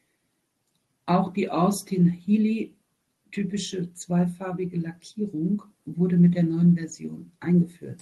Auch die Austin-Healey-typische zweifarbige Lackierung wurde mit der neuen Version eingeführt.